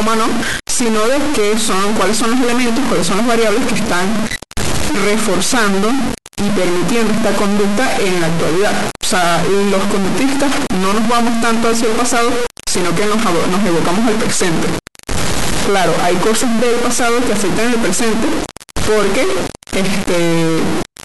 o no, sino de qué son, cuáles son los elementos, cuáles son las variables que están reforzando y permitiendo esta conducta en la actualidad. O sea, los conductistas no nos vamos tanto hacia el pasado, sino que nos, avo- nos evocamos al presente. Claro, hay cosas del pasado que afectan el presente porque este,